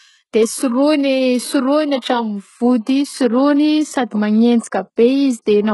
de sorohogny sorohogny atram vody sorohogny sady manenjika be izy na